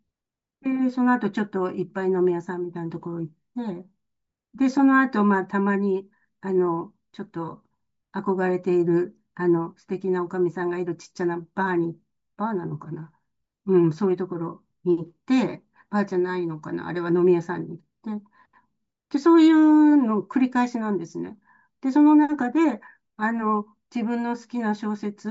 で、その後ちょっといっぱい飲み屋さんみたいなところ行って、で、その後、まあ、たまに、あの、ちょっと憧れている、あの、素敵なおかみさんがいるちっちゃなバーに、バーなのかなうん、そういうところに行って、バーじゃないのかなあれは飲み屋さんに行って、で、そういうの繰り返しなんですね。で、その中で、あの、自分の好きな小説